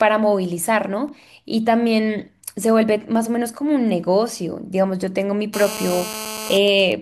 para movilizar, ¿no? Y también se vuelve más o menos como un negocio. Digamos, yo tengo mi propio, eh,